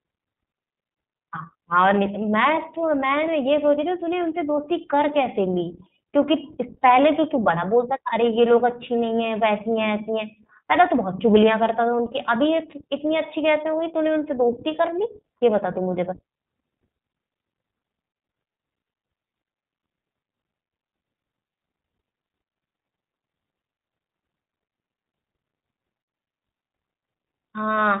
हाँ और नि- मैं तो मैं ना ये सोच रही हूँ तूने उनसे दोस्ती कर कैसे ली क्योंकि इस- पहले तो तू बड़ा बोलता था अरे ये लोग अच्छी नहीं है वैसी हैं ऐसी हैं पहले तो बहुत चुगलियां करता था उनकी अभी ये इत- इतनी अच्छी कैसे हो गई तूने उनसे दोस्ती कर ली ये बता तू मुझे बस हाँ